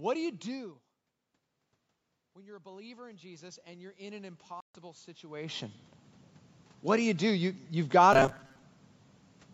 what do you do when you're a believer in Jesus and you're in an impossible situation? What do you do? You, you've got to,